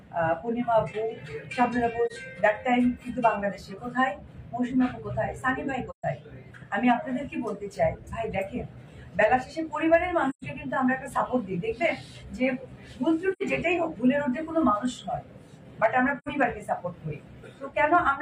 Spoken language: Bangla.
পূর্ণিমা আপু সামনে বোঝ দ্যাট টাইম কিন্তু বাংলাদেশে কোথায় মৌসুমাপু কোথায় সানি ভাই কোথায় আমি আপনাদেরকে বলতে চাই ভাই দেখেন বেলা শেষে পরিবারের মানুষকে কিন্তু আমরা একটা সাপোর্ট দিই দেখবেন যে ভুল ত্রুটি যেটাই হোক ভুলের ঊর্ধ্বে কোনো মানুষ নয় বাট আমরা পরিবারকে সাপোর্ট করি তো কেন আমরা